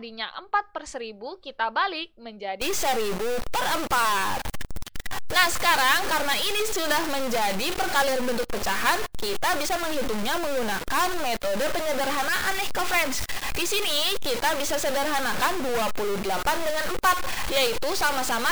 tadinya 4 per 1000 kita balik menjadi 1000 per 4. Nah, sekarang karena ini sudah menjadi perkalian bentuk pecahan, kita bisa menghitungnya menggunakan metode penyederhanaan nih ke friends. Di sini kita bisa sederhanakan 28 dengan 4, yaitu sama-sama